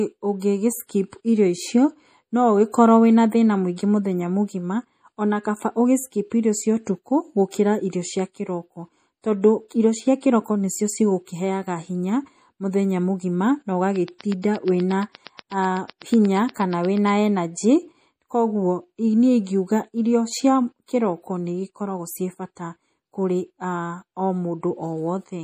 ũngĩgĩskipu irio icio noũgĩkorwo wĩna thĩna mũingĩ ona kaba ũgĩskip irio cia ũtukũ gũkĩra irio cia kĩroko. Tondũ irio cia kĩroko nĩcio cigĩkũheaga hinya mũthenya mũgima naũgatinda wĩna hinya kana wĩna energy koguo niĩ ingĩuga irio cia kĩroko nĩcikoragwo cicia bata kũrĩ o mũndũ o wothe.